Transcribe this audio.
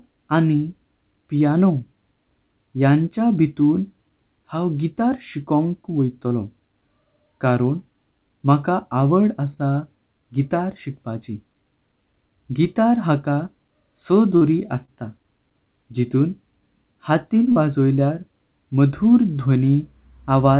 आनी पियानो यांच्या भित्वून हांव गिटार शिकोंक वयतलो कारण माका आवड। आसा गिटार शिकपाची, गिटार हाका डोरी अस्तां जिथून हातांनी वाजोयल्यार मधुर ध्वनी आवाज